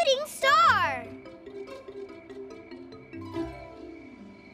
star!